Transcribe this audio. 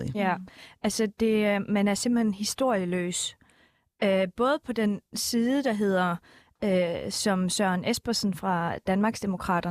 Ja, altså det, øh, man er simpelthen historieløs. Øh, både på den side, der hedder, øh, som Søren Espersen fra Danmarksdemokraterne,